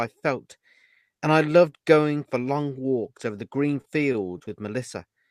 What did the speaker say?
I felt. And I loved going for long walks over the green fields with Melissa